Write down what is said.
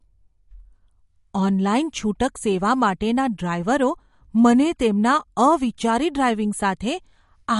online છૂટક સેવા માટેના ડ્રાઈવરો મને તેમના અવિચારી ડ્રાઈવિંગ સાથે